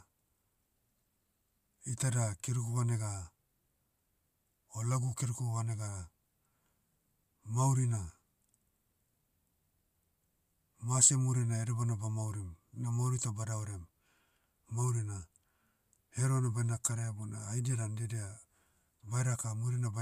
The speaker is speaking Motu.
Iteda kerugu vanega, o lagu keruku vanegana, maurina, mase murinai edebana ba maurim, na mourita badavariam, maurina, herevana baina karaia bona haidia dan diedia, vaira ka murina bae